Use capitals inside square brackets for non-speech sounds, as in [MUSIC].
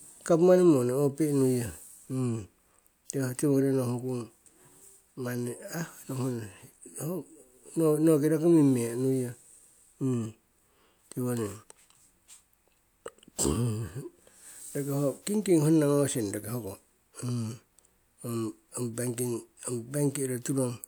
gapmani moni opi'nuiyong [HESITATION] tiwo ngori nohunkung [UNINTELLIGIBLE] ho noki roki mingme'nuiong tiwoning. [NOISE] Roki kingking honna ngosing roki hoko, [HESITATION] ong benking, benk iro turong